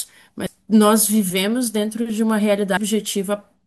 Mas nós vivemos dentro de uma realidade subjetiva